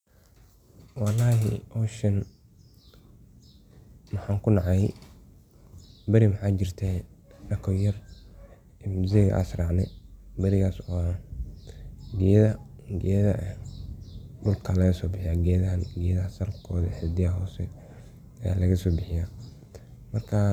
Walhi mashan, waxan ku nacay bari wax jirta anugo yar musayka aya isracna barikas oo ah, gada dulka laga sobixiya gada salgoda xidida hosa laga sobixiya, marka